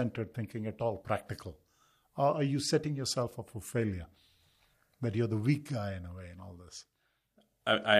centered thinking, at all practical? Or are you setting yourself up for failure? That you're the weak guy in a way in all this? I, I,